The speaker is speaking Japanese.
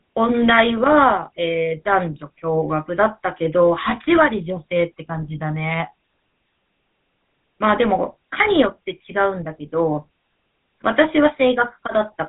音大は、えー男女共学だったけど、8割女性って感じだね。まあでも、科によって違うんだけど、私は声楽科だった